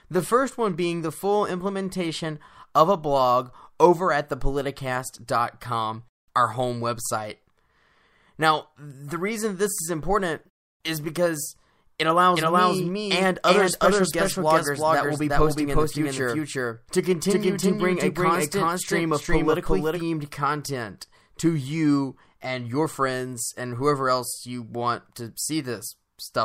The first one being the full implementation of a blog over at thepoliticast.com, our home website. Now, the reason this is important is because it allows me and other special guest bloggers that will be posting in the future to continue to bring a constant stream of politically themed content to you and your friends and whoever else you want to see this stuff